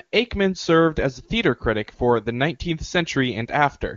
Aickman served as theatre critic for "The Nineteenth Century and After".